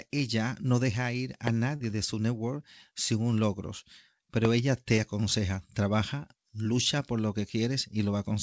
ella no deja ir a nadie de su network sin un logro. Pero ella te aconseja, trabaja lucha por lo que quieres y lo va a